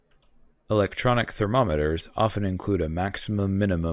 Electronic thermometers often include a maximum-minimum